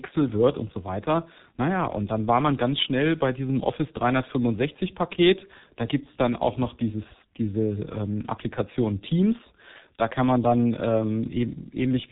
Excel Word und so weiter. Naja, und dann war man ganz schnell bei diesem Office 365 Paket. Da gibt's dann auch noch dieses, diese ähm, Applikation Teams. Da kann man dann ähm, eben, ähnlich